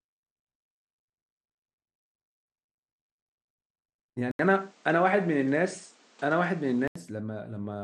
يعني انا انا واحد من الناس انا واحد من الناس لما لما